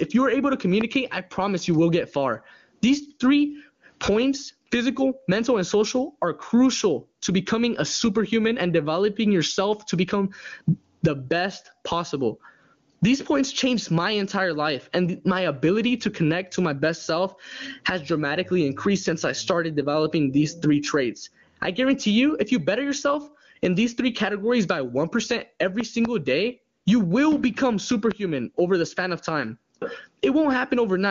if you're able to communicate, I promise you will get far. These three points physical, mental, and social are crucial to becoming a superhuman and developing yourself to become the best possible. These points changed my entire life, and my ability to connect to my best self has dramatically increased since I started developing these three traits. I guarantee you, if you better yourself in these three categories by 1% every single day, you will become superhuman over the span of time. It won't happen overnight,